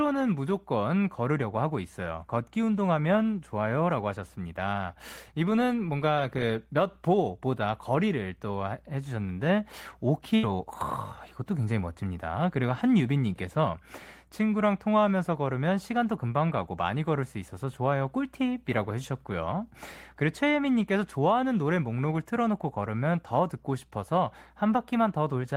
무조건 걸으려고 하고 있어요. 걷기 운동하면 좋아요라고 하셨습니다. 이분은 뭔가 그 몇 보보다 거리를 또 해주셨는데 5km 어, 이것도 굉장히 멋집니다. 그리고 한유빈님께서 친구랑 통화하면서 걸으면 시간도 금방 가고 많이 걸을 수 있어서 좋아요 꿀팁이라고 해주셨고요. 그리고 최혜민님께서 좋아하는 노래 목록을 틀어놓고 걸으면 더 듣고 싶어서 한 바퀴만 더 돌자